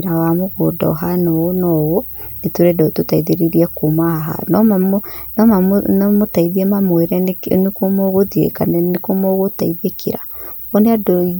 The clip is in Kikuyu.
wa mũgũnda ũhaana ũũ na ũũ, nĩ tũrenda ũtũteithĩrĩrie kuuma haha. No mamũteithie mawĩre nĩ kũ mũguhtiĩ kana nĩkũ mũgũteithĩkĩra. Ũguo nĩ andũ